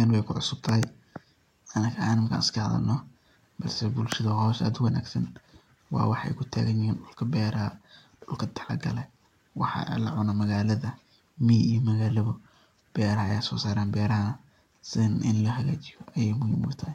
wey kucusubtahay anaka ahan markan iska hadalno, balsa bulshada hoos ee aad u wanagsan waa waxay kutagan yihin dhulka beraha, dhulka tacabka leh waxa la cuna magalada, miyii iyo magalabo, beraha ayaa so saraan beraha sidhan ini lo hagajiyo aad ayey muhim u tahay.